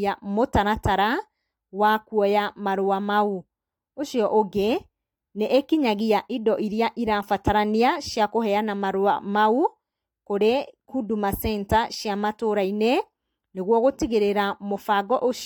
mũtaratara wa kuoya marũa mau. Ũcio ũngĩ, nĩ ĩkinyagia indo iria ibatarania cia kũheana marũa mau, kũrĩ Huduma Center cia matũra-inĩ, nĩguo gũtigĩrĩra mũbango ũcio